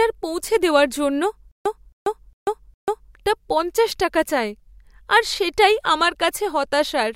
পৌঁছে দেওয়ার জন্য লোকটা পঞ্চাশ টাকা চায় আর সেটাই আমার কাছে হতাশার!